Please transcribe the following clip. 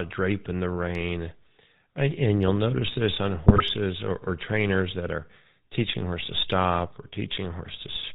of drape in the rein, And, and you'll notice this on horses or, or trainers that are teaching a horse to stop or teaching a horse to